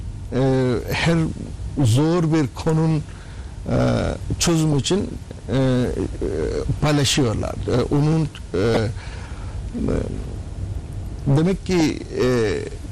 her zor bir konun çözüm için paylaşıyorlar. Onun demek ki